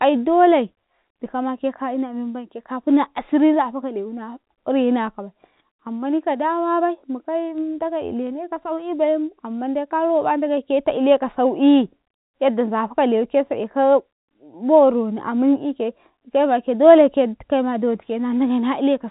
ai dolei dikama ke ka ina membai ken ka funa asirin nzafaka lewi na renakabai, ammmani ka damabai mikaim ndagei ke ta ileka sau'iyii yaddam nzafaka lewike sa okakaye boroni a mun'i ke dikaim ake dole ke dikalma dowodi ken na ndagei na ileka